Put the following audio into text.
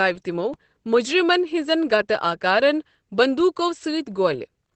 تمو مٗجرِمن ہنٛزن گتہٕ آكارن بندوٗقو سٕتۍ گولہِ ۔